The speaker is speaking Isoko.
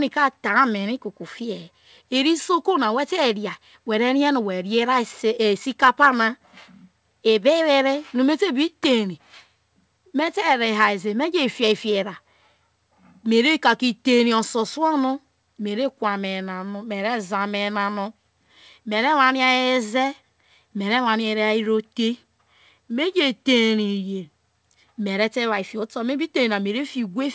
oroniko atheo ame na kufie he iri isoko na whe te ria were rie no erase isicapapa na ebe were no me te be theri me te re haze me te bi the ri mere fia fiho era ososuo no mere kuo ame ye na mere ze ame yena no mere waria weze mere kuo ame ye na no me re waria ro the me je theri y mere te wai fiho oto me bi the nai me re fi ugwe